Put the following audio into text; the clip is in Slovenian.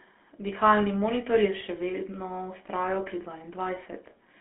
Dihalni monitor je še vedno vztrajal pri dvaindvajset.